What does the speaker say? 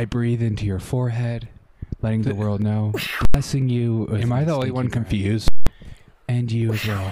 breathe into your forehead, letting the, world know, blessing you. Am I the only one breath. confused? And you as well.